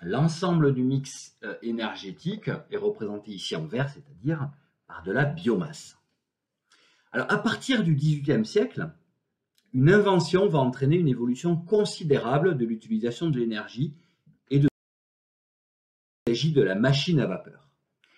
l'ensemble du mix euh, énergétique est représenté ici en vert, c'est-à-dire par de la biomasse. Alors, à partir du XVIIIe siècle, une invention va entraîner une évolution considérable de l'utilisation de l'énergie et de s'agit de la machine à vapeur,